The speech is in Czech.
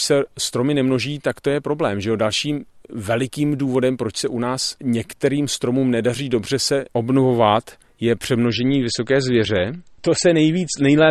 se stromy nemnoží, tak to je problém, že jo? Dalším velikým důvodem, proč se u nás některým stromům nedaří dobře se obnovovat, je přemnožení vysoké zvěře. To se nejvíc, nejlépe